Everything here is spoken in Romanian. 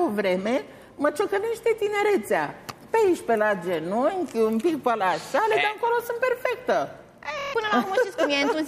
o vreme mă ciocănește tinerețea. Pe aici, pe la genunchi, un pic pe la așa, eh. dar încolo sunt perfectă. E, până la urmă știți cum e,